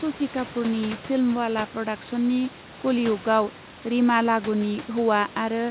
शशि कापूरनि फिल्मवाला प्र'डाक्शन्सनि कलियुगआव रीमा लागूनि हौवा आरो